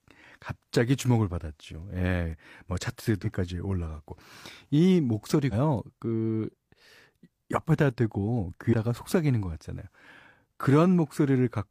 갑자기 주목을 받았죠. 예. 뭐 차트도 3위까지 올라갔고. 이 목소리가요, 그, 옆에다 대고 귀에다가 속삭이는 것 같잖아요. 그런 목소리를 갖고